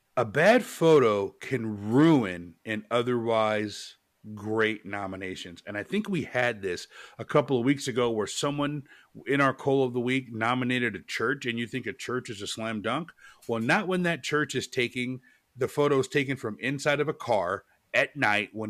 a bad photo can ruin an otherwise great nominations. And I think we had this a couple of weeks ago where someone in our coal of the week nominated a church and you think a church is a slam dunk. Well, not when that church is taking the photos taken from inside of a car at night when